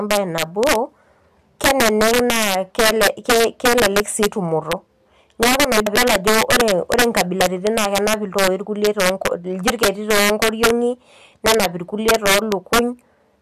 teneneng na kelelek sii tumoto ,neaku inapidol ajo ore nkabilaritin na kenap ltoi kulieiljiriketi tonkoriongi nenap rkulie tolukuny,